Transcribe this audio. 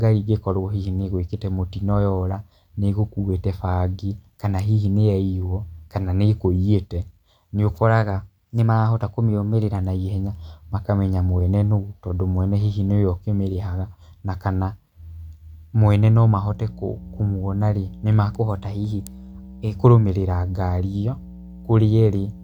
ngari ĩngĩkorwo hihi nĩ ĩgwĩkĩte mũtino yora, nĩ ĩgũkuĩte bangi kana hihi nĩ yaiywo, kana hihi nĩ ĩkũiyĩte, nĩ ũkoraga nĩ marahota kũmĩrũmĩrĩra naihenya makamenya mwene nũ. Tondũ mwene hihi nĩwe ũkĩmirĩhaga na kana mwene no mahote kũmwona rĩ, nĩ mekũhota hihi kũrũmĩrĩra ngari ĩyo kũrĩa ĩrĩ,